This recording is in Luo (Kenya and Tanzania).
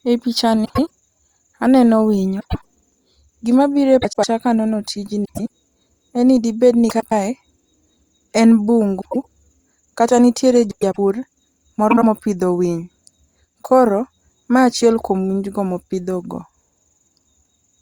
E picha ni aneno winyo. Gimabiro e pacha kanono tijni en ni dibedni kae en bungu kata nitiere japur moro mopidho winy koro ma achiel kuom winjgo mopidhogo.